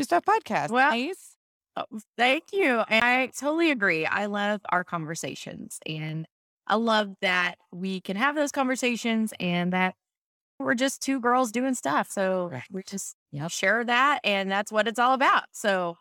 Stuff podcast. Well, nice. Oh, thank you. And I totally agree. I love our conversations. And I love that we can have those conversations and that we're just two girls doing stuff. So right. we just yep. share that. And that's what it's all about. So,